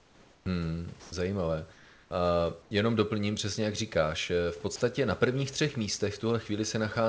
Hmm, zajímavé. Uh, jenom doplním přesně, jak říkáš. Eh, v podstatě na prvních třech místech v tuhle chvíli se